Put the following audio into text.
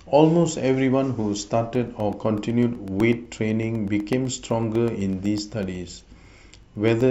almost everyone who started or continued weight training became stronger in these Studies whether